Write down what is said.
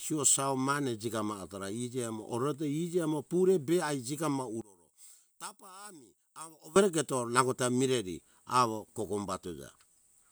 sio sau nane jigama atora iji emo orereto iji emo pure be ai jigama uroro tapa ami awo owereketo nangota mireri awo kogombatuza